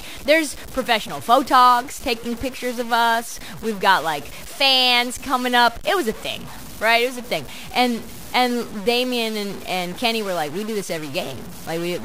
There's professional photogs taking pictures of us. We've got like fans coming up. It was a thing, right? It was a thing. And and Damien and, and Kenny were like, we do this every game. Like we